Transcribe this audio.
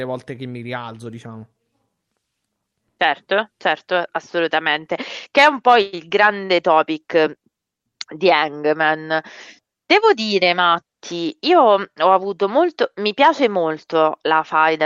volte che mi rialzo, diciamo. Certo, certo, assolutamente. Che è un po' il grande topic di Hangman. Devo dire, Matti, io mm, ho avuto molto. Mi piace molto la faida